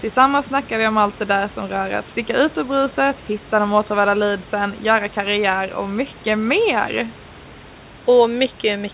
Tillsammans snackar vi om allt det där som rör att sticka ut ur bruset, hitta de återvärda leadsen, göra karriär och mycket mer. Och mycket,